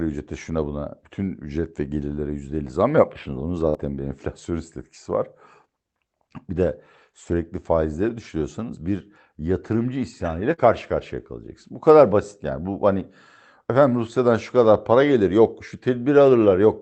ücrete şuna buna bütün ücret ve gelirlere yüzde elli zam yapmışsınız. Onun zaten bir enflasyonist etkisi var. Bir de sürekli faizleri düşürüyorsanız bir yatırımcı isyanıyla karşı karşıya kalacaksınız. Bu kadar basit yani. Bu hani efendim Rusya'dan şu kadar para gelir yok şu tedbir alırlar yok